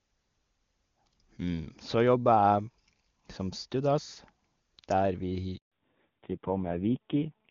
Hm, så jobber jeg som stud-ass, der vi driver på med